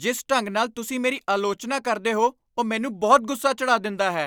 ਜਿਸ ਢੰਗ ਨਾਲ ਤੁਸੀਂ ਮੇਰੀ ਆਲੋਚਨਾ ਕਰਦੇ ਹੋ, ਉਹ ਮੈਨੂੰ ਬਹੁਤ ਗੁੱਸਾ ਚੜ੍ਹਾ ਦਿੰਦਾ ਹੈ।